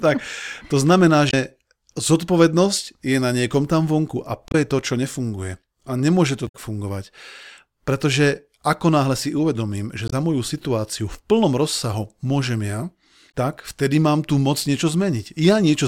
tak, to znamená, že Zodpovednosť je na niekom tam vonku a práve je to, čo nefunguje. A nemôže to fungovať. Pretože ako náhle si uvedomím, že za moju situáciu v plnom rozsahu môžem ja, tak vtedy mám tu moc niečo zmeniť. Ja niečo